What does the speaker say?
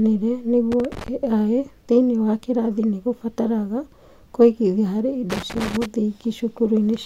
(AI) thĩinĩ wa kĩrathi nĩ kũbataraga kũigithia harĩ indo cia mũthingi cũkũrũ-inĩ